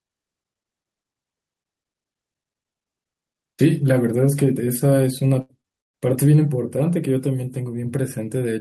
Sí, la verdad es que esa es una parte bien importante que yo también tengo bien presente. De